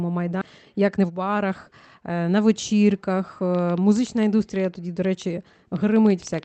майданчику, як не в барах, е, на вечірках. Музична індустрія тоді, до речі, гримить всякими